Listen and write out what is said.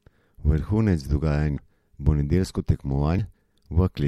Vrhunec dogajanja bo nedeljsko tekmovanje v